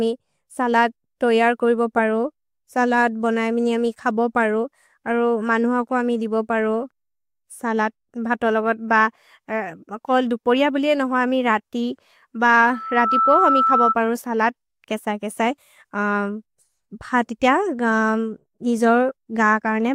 अमि सलद् तोयार् कर्बो परो। सलद् बनयमिनि अमि खब परो, अरो मनुह को अमि दिबो परो, सलद् भ तो लोगत् ब, कोल् दुपोरिअ बोले नहो अमि रति ब रति प अमि खब परो सलद् केसर् केसर्। भ्हतित निजोर् गाउ कर्ने